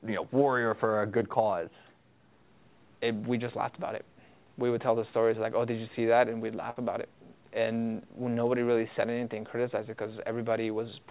you know, warrior for a good cause? It, we just laughed about it. We would tell the stories like, oh, did you see that? And we'd laugh about it. And nobody really said anything, criticized it, because everybody was pretty